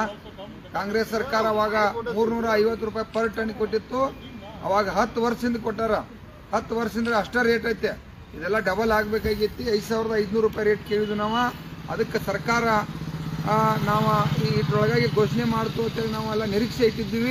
ಕಾಂಗ್ರೆಸ್ ಸರ್ಕಾರ ಅವಾಗ ಮೂರ್ನೂರ ಐವತ್ತು ರೂಪಾಯಿ ಪರ್ ಟನ್ ಕೊಟ್ಟಿತ್ತು ಅವಾಗ ಹತ್ತು ವರ್ಷದಿಂದ ಕೊಟ್ಟಾರ ಹತ್ತು ವರ್ಷದಿಂದ ಅಷ್ಟೇ ರೇಟ್ ಐತೆ ಇದೆಲ್ಲ ಡಬಲ್ ಆಗ್ಬೇಕಾಗಿತ್ತು ಐದು ಸಾವಿರದ ಐದುನೂರು ರೂಪಾಯಿ ರೇಟ್ ಕೇಳಿದ್ವಿ ನಾವು ಅದಕ್ಕೆ ಸರ್ಕಾರ ನಾವು ಇದ್ರೊಳಗಾಗಿ ಘೋಷಣೆ ಮಾಡ್ತು ಅಂತೇಳಿ ನಾವೆಲ್ಲ ನಿರೀಕ್ಷೆ ಇಟ್ಟಿದ್ದೀವಿ